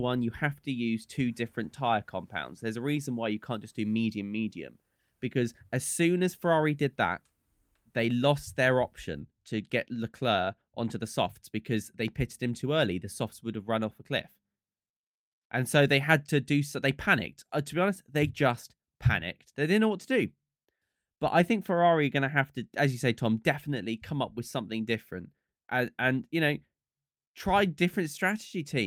One, you have to use two different tyre compounds. There's a reason why you can't just do medium, medium. Because as soon as Ferrari did that, they lost their option to get Leclerc onto the softs because they pitted him too early. The softs would have run off a cliff. And so they had to do so. They panicked. Uh, to be honest, they just panicked. They didn't know what to do. But I think Ferrari are going to have to, as you say, Tom, definitely come up with something different and, and you know, try different strategy. Team,